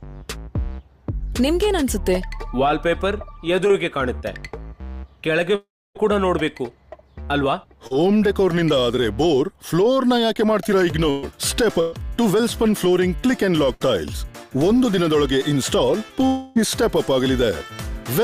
ನಿಮ್ಗೇನ್ ಅನ್ಸುತ್ತೆ wall paper ಎದುರಿಗೆ ಕಾಣುತ್ತೆ ಕೆಳಗೆ ಕೂಡ ನೋಡ್ಬೇಕು ಅಲ್ವಾ ಹೋಮ್ ಡೆಕೋರ್ ನಿಂದ ಆದ್ರೆ ಬೋರ್ ಫ್ಲೋರ್ ನ ಯಾಕೆ ಮಾಡ್ತೀರಾ ignore step up to spun flooring click and lock tiles ಒಂದು ದಿನದೊಳಗೆ ಇನ್ಸ್ಟಾಲ್ ಪೂರ್ತಿ ಸ್ಟೆಪ್ ಅಪ್ ಆಗಲಿದೆ